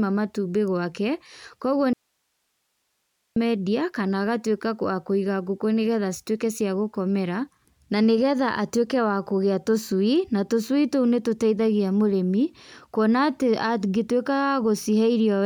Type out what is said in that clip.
matumbĩ gwake, koguo nĩaramendia, kana agatwĩka wa kũiga ngũkũ nĩgetha citwĩke cia gũkomera, nanĩgetha atwĩke wa kũgĩa tũcui, na tũcui tũ nĩtũteithagia mũrĩmi, kuona atĩ angĩtwĩka wa gũcihe irio